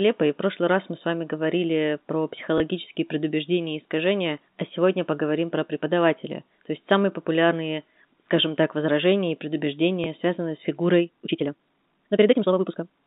склепа, и в прошлый раз мы с вами говорили про психологические предубеждения и искажения, а сегодня поговорим про преподавателя, то есть самые популярные, скажем так, возражения и предубеждения, связанные с фигурой учителя – но перед этим слово выпуска.